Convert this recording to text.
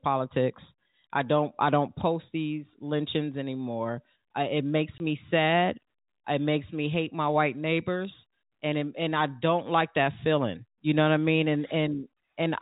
politics. I don't I don't post these lynchings anymore. I, it makes me sad. It makes me hate my white neighbors, and it, and I don't like that feeling. You know what I mean? And and and